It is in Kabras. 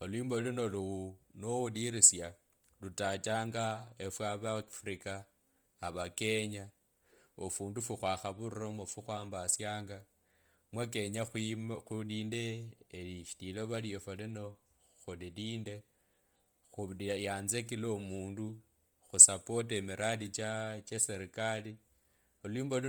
Olwimbo kuno nowulilisia lutachanga efwe avafurika avakenya ofundu fukhwakhavuriromi fukhwambasianga mwa kenye khwi mmm khulinde lilova lwefu lino khulilinde khulianze kila omundu khusapota miradi cha aah serekali lwimbo